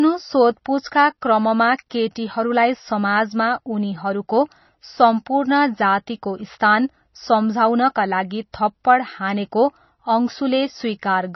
सोधपुछका क्रममा केटीहरूलाई समाजमा उनीहरूको सम्पूर्ण जातिको स्थान सम्झाउनका लागि थप्पड हानेको अंशुले स्वीकार